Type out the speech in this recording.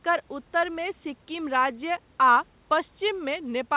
एकर उत्तरमे सिक्किम राज्य आ पश्चिममे नेपाल